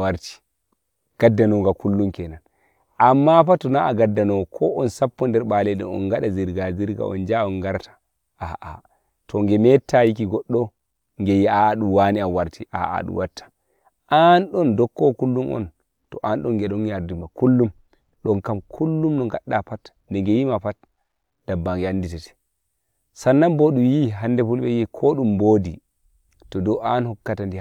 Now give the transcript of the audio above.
warti gaddano waga kullum kenan amma fa to na a gaddano woga ko on sappo nder bade on ngada zirga zirga on jaha on ngarta a'a to ge metta yiki goddo ge yi'a dum wane am warti a'a dum watta am don dokkowo kullum on to a don nge don yerdoma kullum donkam kullum no ngadda pat de ge yima pa dabba anditete san nan bo dun yi'i hande fulbe ko dum bodi to dou an hokkata di